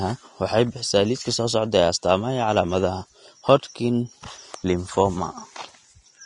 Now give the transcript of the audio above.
waxay bixisaa liiska soo socda ee astaamaha iyo calaamadaha Hodgkin lymphoma.